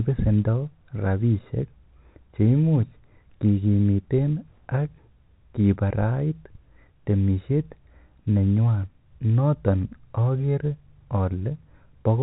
elekibesendo rabishek cheimuch kikimiten ak kibarait temishet nenywan noton okere olee